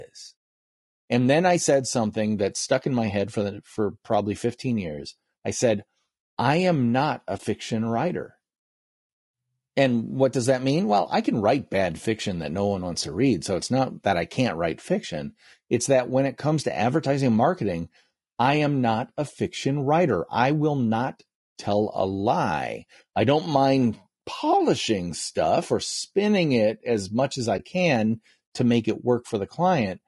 this? And then I said something that stuck in my head for the, for probably 15 years. I said, "I am not a fiction writer." And what does that mean? Well, I can write bad fiction that no one wants to read. So it's not that I can't write fiction. It's that when it comes to advertising and marketing, I am not a fiction writer. I will not tell a lie. I don't mind polishing stuff or spinning it as much as I can to make it work for the client,